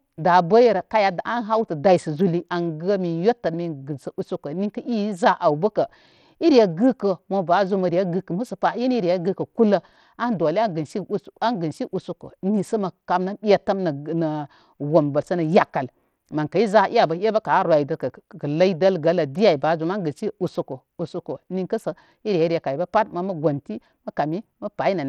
da bəyero kay an hautə daysə zuli an gə min yottə i i za ay bə ire gəkə, mo ɓa zum mə re gəkə in məsəapa, iren dukə kulə an gənsi usoko nisə mə kamə ɓetəm nə wombəl sə nə yakəl mən kə iza e abə ebə kə a roydə kə kə ləy dələ di ay ən gənsi usoko. Ninkə sə ire rekə ay bə pal mən mə gontə, mə kami, mə payinə